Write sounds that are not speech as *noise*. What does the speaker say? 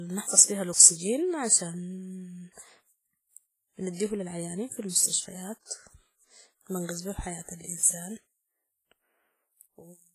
نحفظ فيها الأكسجين عشان *hesitation* نديه للعيانين في المستشفيات ننقذ بيو حياة الإنسان و